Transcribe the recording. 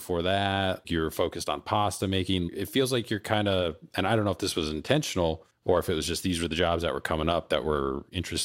before that you were focused on pasta making it feels like you're kind of and i don't know if this was intentional or if it was just these were the jobs that were coming up that were interesting